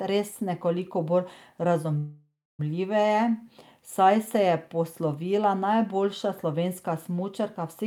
res nekoliko bolj razumljiveje, saj se je poslovila najboljša slovenska smučarka vseh